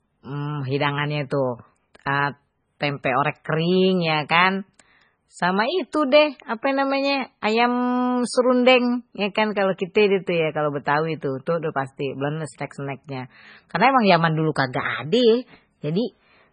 hidangannya itu tempe orek kering ya kan sama itu deh apa namanya ayam serundeng ya kan, kalau kita gitu ya kalau betawi itu tuh udah pasti snacknya karena emang zaman dulu kagak ade, jadi